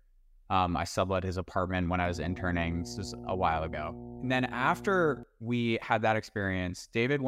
Um, I sublet his apartment when I was interning. This is a while ago. And then after we had that experience, David